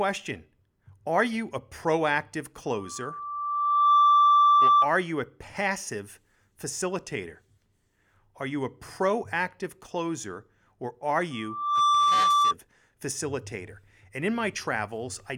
question Are you a proactive closer or are you a passive facilitator? Are you a proactive closer or are you a passive facilitator? And in my travels, I